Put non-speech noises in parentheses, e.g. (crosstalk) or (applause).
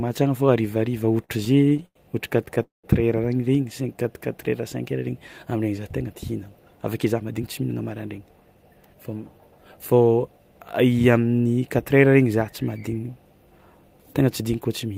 matsagna fao harivariva ohatra izy i ohatra quatre quatre heure reny regny cinq quatre quatre heure cinq heure regny am'regny za tegna tia hihina avy ake za madiny tsy mihinana maraindraigny fao m- fao (hesitation) amin'ny quatre heure regny za madiny tegna tsy diny kôa tsy